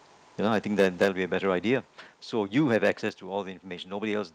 you know I think that that would be a better idea so you have excess to all the information nobody else